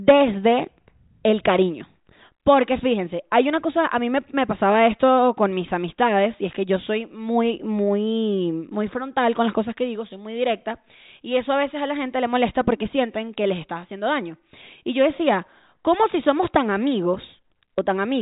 desde el cariño. Porque fíjense, hay una cosa, a mí me, pasaba esto con mis amistades, y es que yo soy muy, muy, muy frontal con las cosas que digo, soy muy directa, y eso a veces a la gente le molesta porque sienten que les estás haciendo daño. Y yo decía, ¿cómo si somos tan amigos o tan